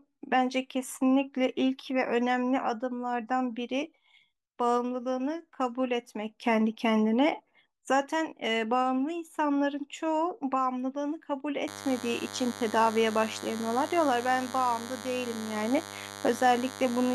Bence kesinlikle ilk ve önemli adımlardan biri bağımlılığını kabul etmek kendi kendine. Zaten e, bağımlı insanların çoğu bağımlılığını kabul etmediği için tedaviye başlayamıyorlar. Diyorlar ben bağımlı değilim yani. Özellikle bunu